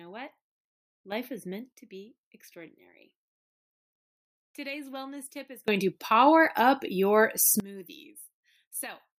know what? Life is meant to be extraordinary. Today's wellness tip is going to power up your smoothies. So,